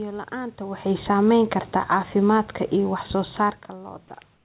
la'aantu waxay saamayn kartaa caafimaadka iyo wax soo saarka lo'da.